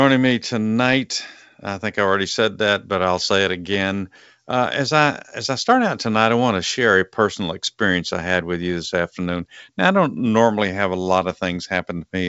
joining me tonight. I think I already said that, but I'll say it again. Uh, as I as I start out tonight, I want to share a personal experience I had with you this afternoon. Now, I don't normally have a lot of things happen to me